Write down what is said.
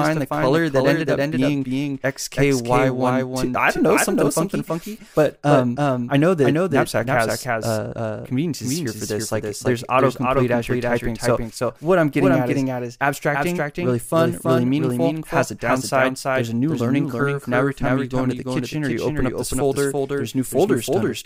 just to find the color that ended up being XKY12. I don't know, something funky. But um, I know that Knapsack has uh, conveniences here for this. Like there's autocomplete as you're typing. So what I'm getting at is, Abstracting, really fun, really meaningful, has a downside. There's a new learning curve. Now, every time you go into the kitchen or you open up this folder, there's new folders